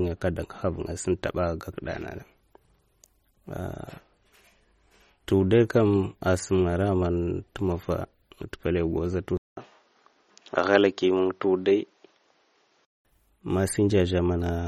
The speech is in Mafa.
ngay aka de ngiha vungaya sa antaba gak'da ana? Tè wudahi kam asam nga aran man tè maffa tè palay gwoza tè'usa aghalaki nga nta wudai messanger zye mana